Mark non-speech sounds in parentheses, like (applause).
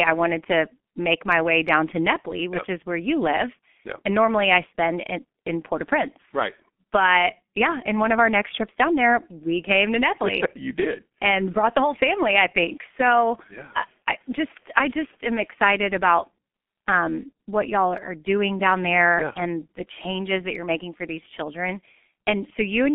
I wanted to make my way down to Nepali, which is where you live. Yeah. And normally I spend in, in Port au Prince. Right. But yeah, in one of our next trips down there, we came to Nepali. (laughs) you did. And brought the whole family, I think. So yeah. I, I just I just am excited about um, what y'all are doing down there yeah. and the changes that you're making for these children. And so you and